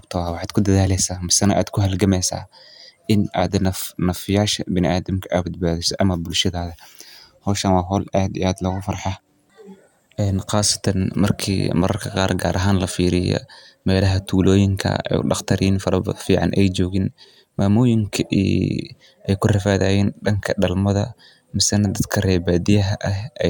ah waxaad kudadaaleysa misana aad kuhalgameysaa inaad nafyaasha bina aadamka bedbaadiso ama bulshadada, howshaan waa howl aad iyo aad loogu farxo qaasatan markii mararka qaar gaar ahaan lafiiriyo melaha tuuloyinka oo dhaqtariin fiican ay joogin maamoyinki ay kurafaadhayin dhanka dhalmada misana dadk reer baadiyaha ah ay